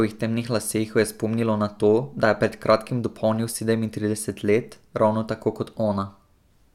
temnih laseh jo je spomnilo na to, da je pred kratkim dopolnil sedemintrideset let, ravno tako kot ona.